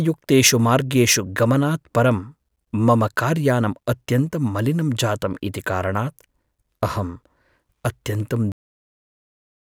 कर्दमयुक्तेषु मार्गेषु गमनात् परं मम कार्यानम् अत्यन्तं मलिनं जातम् इति कारणात् अहं अत्यन्तं